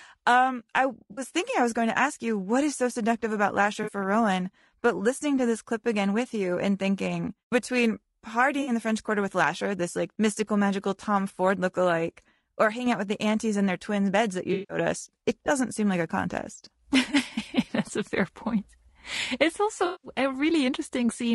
Um, I was thinking I was going to ask you what is so seductive about Lasher for Rowan, but listening to this clip again with you and thinking between partying in the French Quarter with Lasher, this like mystical, magical Tom Ford lookalike, or hanging out with the aunties in their twins' beds that you us, it doesn't seem like a contest. that's a fair point. it's also a really interesting scene